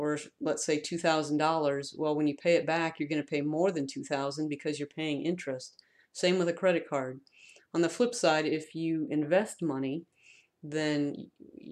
for let's say $2,000, well when you pay it back, you're going to pay more than 2,000 because you're paying interest. Same with a credit card. On the flip side, if you invest money, then